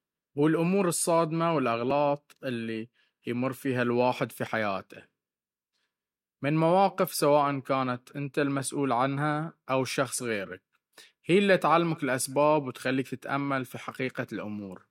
و الأمور الصادمة والأغلاط اللي يمر فيها الواحد في حياته, من مواقف سواء كنت انت المسؤول عنها أو شخص غيرك هي اللي تعلمك الأسباب وتخليك تتأمل في حقيقة الأمور